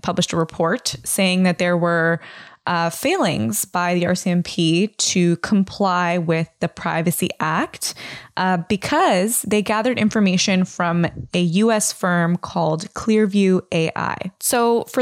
published a report saying that there were uh, failings by the RCMP to comply with the Privacy Act uh, because they gathered information from a US firm called Clearview AI. So, for